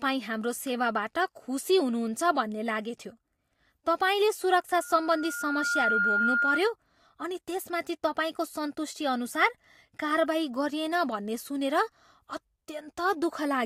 तपाईँ हाम्रो सेवाबाट खुसी हुनुहुन्छ भन्ने लागेथ्यो। तपाईँले सुरक्षा सम्बन्धी समस्याहरू भोग्नुपऱ्यो अनि त्यसमाथि तपाईँको सन्तुष्टिअनुसार कारवाही गरिएन भन्ने सुनेर अन्यन्त दुख लाग्यो।